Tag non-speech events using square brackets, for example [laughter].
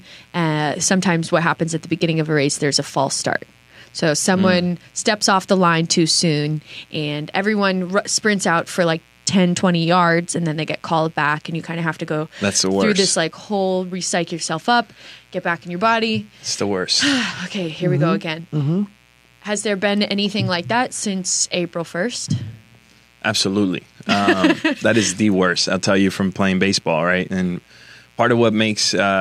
uh, sometimes what happens at the beginning of a race, there's a false start. So someone mm. steps off the line too soon, and everyone r- sprints out for like 10 20 yards and then they get called back and you kind of have to go that's the worst. through this like whole recycle yourself up get back in your body it's the worst [sighs] okay here mm-hmm. we go mm-hmm. again mm-hmm. has there been anything like that since april 1st absolutely um, that is the worst i'll tell you from playing baseball right and part of what makes uh,